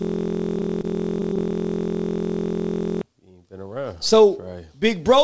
He ain't been around. So right. Big